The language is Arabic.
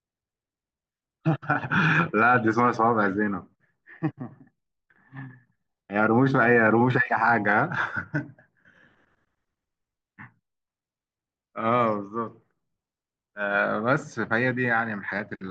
لا دي اسمها صوابع زينب هي رموش اي رموش اي حاجه اه بالظبط آه بس فهي دي يعني من حياة